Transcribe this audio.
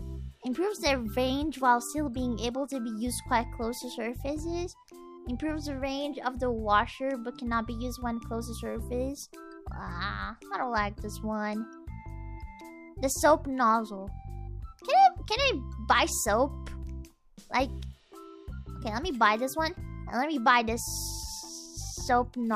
Improves their range while still being able to be used quite close to surfaces. Improves the range of the washer but cannot be used when close to surface. Ah, I don't like this one. The soap nozzle. Can I can I buy soap? Like Okay, let me buy this one. And let me buy this soap